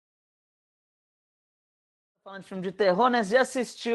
E tem mais um, já que a gente tá falando de filme de terror, né? Você já assistiu,